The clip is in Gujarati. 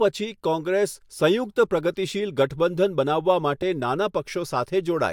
પછી, કોંગ્રેસ સંયુક્ત પ્રગતિશીલ ગઠબંધન બનાવવા માટે નાના પક્ષો સાથે જોડાઈ.